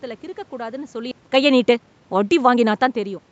கிறுக்கக் கூடாதுன்னு சொல்லிருக்கேன்ல... கையை நீட்டு, அடி வாங்கினாதான் தெரியும்...